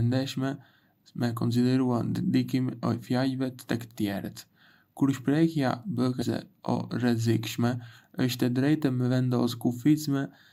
rëndësishme me konsiderue ndikimin e fjalëve tek të tjerët. Kur shprehja bëhet o e rrezikshme, është e drejtë me vendosë kufizime